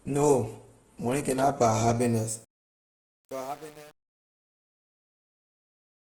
No money can not buy happiness because happiness a come within